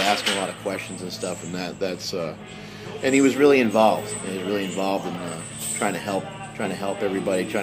asking a lot of questions and stuff. And that that's uh, and he was really involved. He was really involved in uh, trying to help trying to help everybody, trying